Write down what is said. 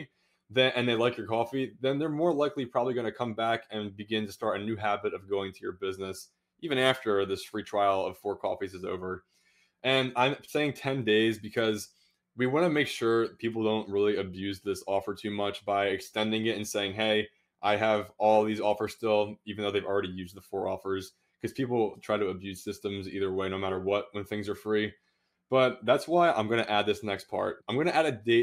then and they like your coffee, then they're more likely probably going to come back and begin to start a new habit of going to your business even after this free trial of four coffees is over. And I'm saying 10 days because we want to make sure people don't really abuse this offer too much by extending it and saying, hey, I have all these offers still, even though they've already used the four offers, because people try to abuse systems either way, no matter what, when things are free. But that's why I'm going to add this next part. I'm going to add a date